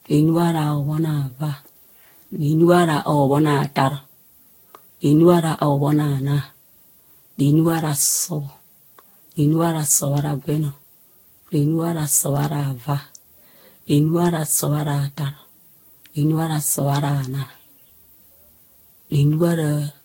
renu ara hobho na vaa renu ara hobho na taa renu ara hobho na naa, renu ara sọb renu ara sọb ara gwen renh ara sọb ara vaa renu ara sọb ara taa renu ara sob ara naa renu